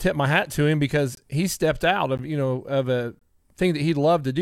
tip my hat to him because he stepped out of, you know, of a thing that he loved to do